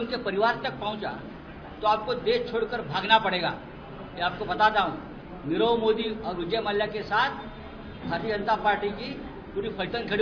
उनके परिवार तक पहुंचा तो आपको देश छोड़कर भागना पड़ेगा ये आपको बताता हूँ नीरव मोदी और विजय माल्या के साथ भारतीय जनता पार्टी की पूरी फलटन खड़ी